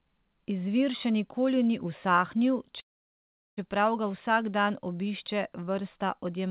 Izvir še nikoli ni usahnil, čeprav ga vsak dan obišče vrsta